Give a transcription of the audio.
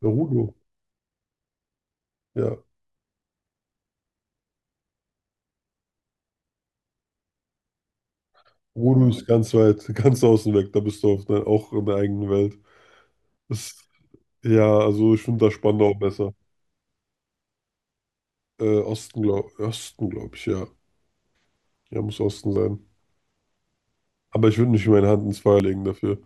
Ja, Rudo. Ja. Rudo ist ganz weit, ganz außen weg. Da bist du auf der, auch in der eigenen Welt. Das, ja, also ich finde da Spandau besser. Äh, Osten, glaube Osten, glaub ich, ja. Ja, muss Osten sein. Aber ich würde nicht meine Hand ins Feuer legen dafür.